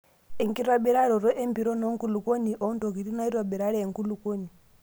Enkitobiraroto empiron enkulukuoni oontokitin naitobirare enkulukuoni.